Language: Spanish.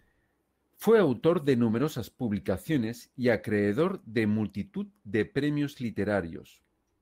Fue autor de numerosas publicaciones y acreedor de multitud de premios literarios.